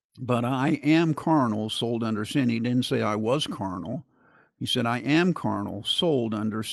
but I am carnal, sold under sin. He didn't say I was carnal. He said, I am carnal, sold under